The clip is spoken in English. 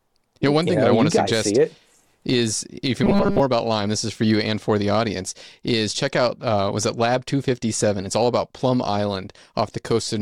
Yeah, one thing know, that I want to suggest is if you want to learn more about Lyme, this is for you and for the audience, is check out, uh, was it Lab 257? It's all about Plum Island off the coast of